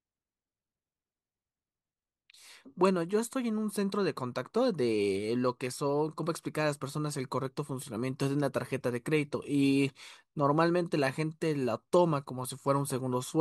Bueno, yo estoy en un centro de contacto de lo que son, cómo explicar a las personas el correcto funcionamiento de una tarjeta de crédito y normalmente la gente la toma como si fuera un segundo